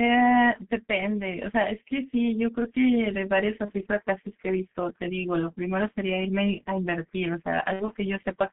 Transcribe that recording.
Eh, depende, o sea, es que sí, yo creo que de varios así fracasos que he visto, te digo, lo primero sería irme a invertir, o sea, algo que yo sepa